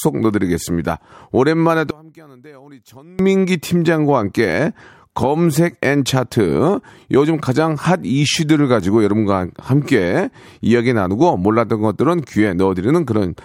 넣어드리겠습니다. 오랜만에 또 함께 하는데 우리 전민기 팀장과 함께 검색 앤 차트 요즘 가장 핫 이슈들을 가지고 여러분과 함께 이야기 나누고 몰랐던 것들은 귀에 넣어드리는 그런